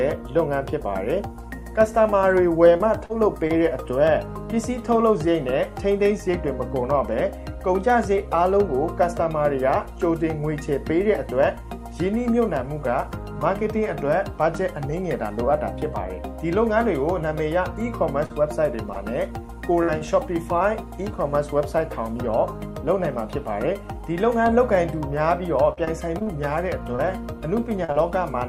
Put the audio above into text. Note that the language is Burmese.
တဲ့လုပ်ငန်းဖြစ်ပါတယ်။ customer တွေဝယ်မှထုတ်လုပ်ပေးတဲ့အတွက်ပစ္စည်းထုတ်လုပ်စရိတ်နဲ့ထိန်းသိမ်းစရိတ်တွေမကုန်တော့ပဲကုန်ကျစရိတ်အားလုံးကို customer တွေကကြိုတင်ငွေချေပေးတဲ့အတွက်ရင်းနှီးမြှုပ်နှံမှုက marketing အတွက် budget အနည်းငယ်သာလိုအပ်တာဖြစ်ပါတယ်ဒီလုပ်ငန်းတွေကိုနာမည်ရ e-commerce website တွေမှာနဲ့ကိုယ်တိုင် Shopify e-commerce website ထောင်ပြီးတော့လုပ်နိုင်မှာဖြစ်ပါတယ်ဒီလုပ်ငန်းလုပ်ကိုင်သူများပြီးတော့ပြိုင်ဆိုင်မှုများတဲ့အတွက်အမှုပညာလောကမှာ